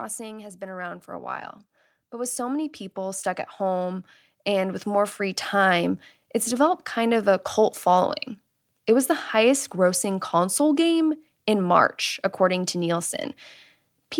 Crossing has been around for a while, but with so many people stuck at home and with more free time, it's developed kind of a cult following. It was the highest grossing console game in March, according to Nielsen.